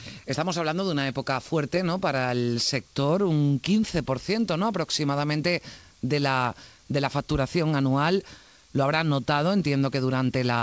Estamos hablando de una época fuerte ¿no? para el sector, un 15% ¿no? aproximadamente de la, de la facturación anual. Lo habrán notado, entiendo que durante la